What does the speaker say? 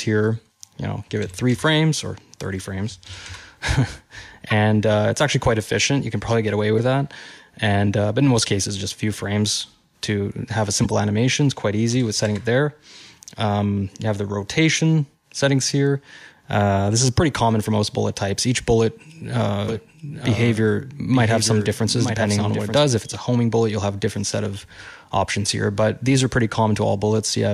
here. You know, give it three frames or 30 frames. and uh, it's actually quite efficient. You can probably get away with that. And uh, but in most cases, just a few frames to have a simple animation is quite easy with setting it there. Um, you have the rotation settings here. Uh, this is pretty common for most bullet types. Each bullet uh, behavior might have some differences depending on what it does. If it's a homing bullet, you'll have a different set of options here. But these are pretty common to all bullets. You have